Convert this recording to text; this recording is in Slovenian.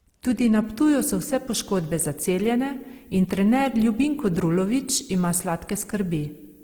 Tudi na Ptuju so vse poškodbe zaceljene in trener Ljubinko Drulovič ima sladke skrbi.